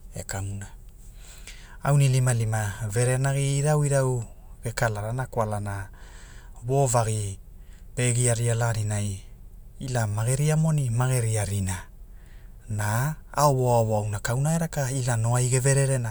e kamuna, aunilimalima verenagi irauirau, ge kalarana kwalana, wovagi, pe gia ria laninai, ila mageria moni mageria rinaa, na, aowo aowo auna kauna e raka ila no ai ge vererena,